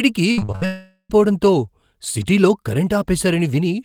వేడికి వైర్లు కరిగిపోవడంతో సిటీలో కరెంటు ఆపేసారని విని